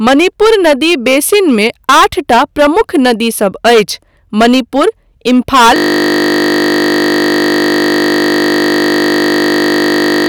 मणिपुर नदी बेसिनमे आठटा प्रमुख नदीसब अछि, मणिपुर, इम्फाल,